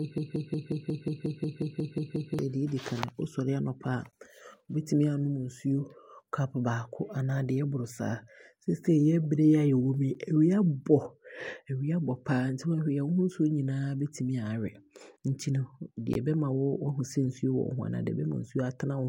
sɛ nea ɛdikan no, wosɔre anɔpa a wobɛtumi aanom nsuo cup baako naa deɛ ɔboro saa. Seisei yɛbere a yɛwɔ mu yi awia bɔ, awia bɔ paa nti wanhwɛ no yie a wo ho nsuo nyinaa bɛtumi aawe, nti no deɛ ɛbɛma waahu sɛ nsuo wɔ wo ho anaa nsuo bɛtene wo